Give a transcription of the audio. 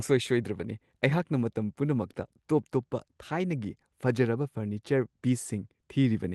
ꯁꯨꯡꯁꯣꯏ- ꯁꯣꯏꯗ꯭ꯔꯕꯅꯤ ! ꯑꯩꯍꯥꯛꯅ ꯃꯇꯝ ꯄꯨꯝꯅꯃꯛꯇ ꯇꯣꯞ-ꯇꯣꯞꯄ ꯊꯥꯏꯅꯒꯤ ꯐꯖꯔꯕ ꯐꯔꯅꯤꯆꯔ ꯄꯤꯁꯁꯤꯡ ꯊꯤꯔꯤꯕꯅꯦ